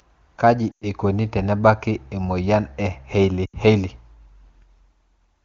Kaji eikoni tenebaki emoyian e Hailey Hailey